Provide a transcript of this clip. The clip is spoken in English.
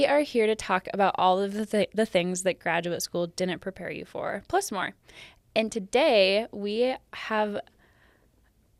are here to talk about all of the, th- the things that graduate school didn't prepare you for, plus more. And today we have